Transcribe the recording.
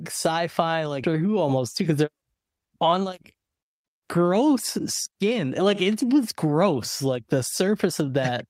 sci-fi, like Doctor Who almost too, because they're on like gross skin. Like it was gross. Like the surface of that